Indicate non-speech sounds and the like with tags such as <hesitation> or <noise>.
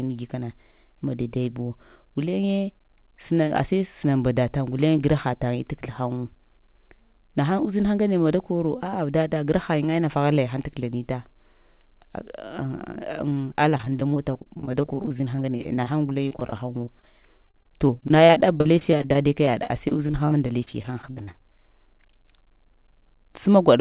gi kəna maa-daidai-bu guleŋee sənŋ a səe sənaŋb daatang guleŋ graha-ta ŋe't’ kəzlhŋ-wo, na həŋ uzinha nganee maa-dakoro a'a dada grahaayiŋ nafa ghala-ya haŋfa ta kəzlanita <hesitation> ala həŋ daŋ mota maa-da-kor uzinha ŋane naheŋ guleŋ kor həŋwo to nayy ɗaba lefiya dadee ka yaɗa ashe uzinhad ma nda lefi həŋ ah-dina səma gwaɗ